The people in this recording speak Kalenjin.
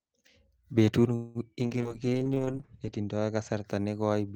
Betut ingiro kenyon ne tindoy kasarta ne koi